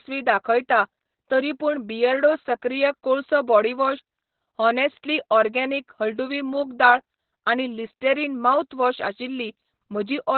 दाखयता, तरीपूण बियर्डो सक्रिय कोळसो बॉडीवॉश, हॉनेस्टली ऑर्गेनिक हळडुवी मूग दाळ आनी लिस्टेरीन माउथवॉश आशिल्ली म्हजी